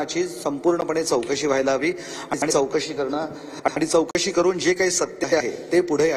संपूर्णपणे चौकशी व्हायला हवी आणि चौकशी करणं आणि चौकशी करून जे काही सत्य आहे ते पुढे